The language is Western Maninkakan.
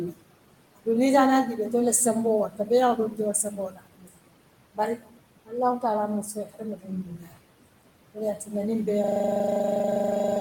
aduŋ niŋ ikaanaa jiibee ntol la semboo warta beaŋ dool bijee wool la semboo warta hadama diŋo leti. Bari allahu taalaa mossfee hadama doroŋ le buuňaa wooleatina niŋ beaŋool